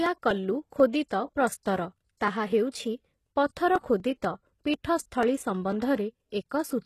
କଲ୍ଲୁ ଖୋଦିତ ପ୍ରସ୍ତର, ତାହା ହେଉଛି ପଥର ଖୋଦିତ ପୀଠସ୍ଥଳୀ ସମ୍ବନ୍ଧରେ ଏକ